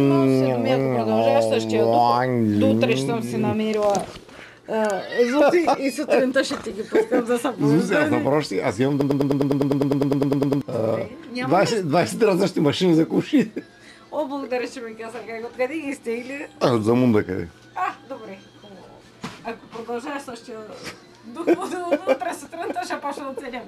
си намеря, продължаваш същия ще си намерила и сутринта ще ти ги пускам за съпровождане. Зоти, аз аз имам 20 дразнащи машини за куши. О, благодаря, че ми казах. Откъде ги сте или? За мунда къде. А, добре. Ако продължаваш същия дух, утре сутринта ще почна от 7